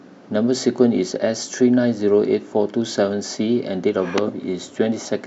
Number sequence IS S three nine Zero eight four two seven C and Date of birth IS twenty Second